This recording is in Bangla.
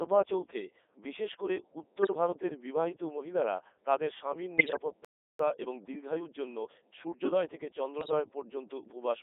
করবা চৌথে বিশেষ করে উত্তর ভারতের বিবাহিত মহিলারা তাঁদের স্বামীর নিরাপত্তা এবং দীর্ঘায়ুর জন্য সূর্যোদয় থেকে চন্দ্রোদয় পর্যন্ত উপবাস